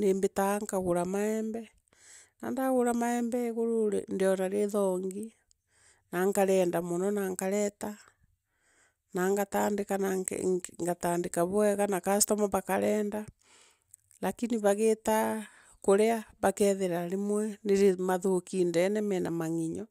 nimbitaa nkagura maembe. na ndagura maembe. iguru ndiona rithongi. na nkanienda mono. na nkareta, na ngataandika na ngatandika bwega na customer bakarienda lakini bagita kurea. bakethira rimwe namathuki ndeene. mena manginyi.